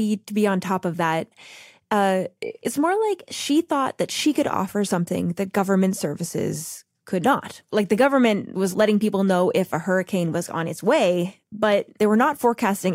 to be on top of that. Uh, it's more like she thought that she could offer something that government services could not. Like, the government was letting people know if a hurricane was on its way, but they were not forecasting